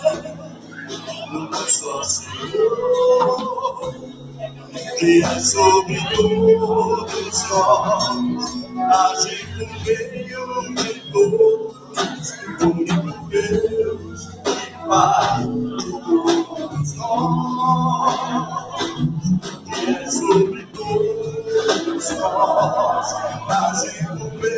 só Senhor, que é sobre tudo.